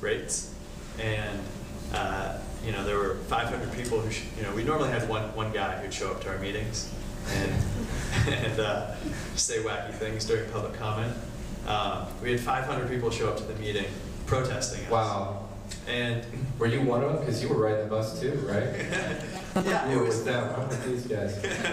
rates, and uh, you know there were 500 people who you know we normally had one one guy who'd show up to our meetings and and uh, say wacky things during public comment. Um, we had 500 people show up to the meeting protesting us. Wow. And were you one of them? Because you were riding the bus too, right? yeah, you was with them. i these guys.